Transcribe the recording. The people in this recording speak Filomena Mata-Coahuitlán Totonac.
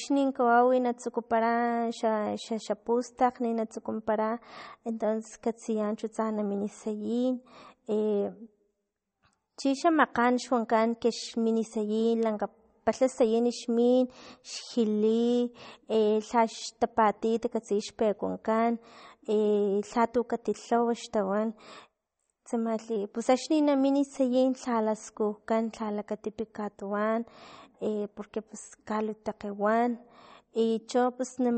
axni kawaw tsukupara xa xa pustakg na tsukumpara entonces katsilla chu tsa namin sayin i chi xamakagn xwankan xmin sayin y lanka palh sayin xmin xjili i lhaxtapati takatsi xpekuankan i lha lhayukatilhaw xtawan tsamalhi pus axni na min sayin lhala skujkan lhala katipi katuwan i porque pus kalutakge wan i cho pus